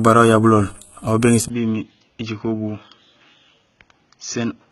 bala uyabulool, aw béŋéés bémi éjiko bu, sén